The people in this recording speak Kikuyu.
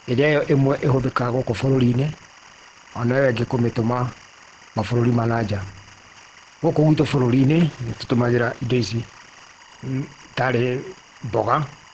iria yo ĩmwe ĩhũthĩkaga gũkũ bũrũri-inĩ, ona ĩyo ĩngĩ kũmĩtũma mabũrũri ma na nja. Gũkũ gwitũ bũrũri-inĩ nĩ tũtũmagĩra indo ici taarĩ mboga